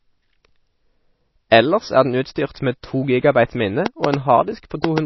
Ellers er den utstyrt med to gigabyte minne og en harddisk på